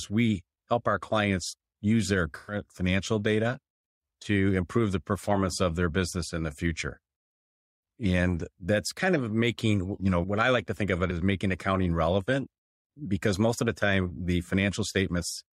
we help our clients use their current financial data to improve the performance of their business in the future. And that's kind of making, you know, what I like to think of it as making accounting relevant because most of the time the financial statements